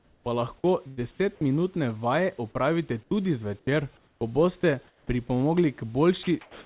pa lahko desetminutne vaje opravite tudi zvečer, ko boste pripomogli k boljši